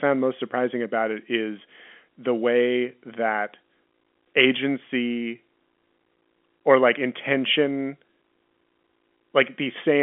found most surprising about it is the way that agency or like intention like the same